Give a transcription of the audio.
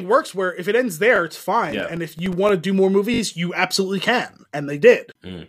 works. Where if it ends there, it's fine, yeah. and if you want to do more movies, you absolutely can, and they did. Mm.